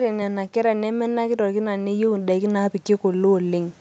ore nena kera nemenakita orkina neyieu indaiki naapiki kule oleng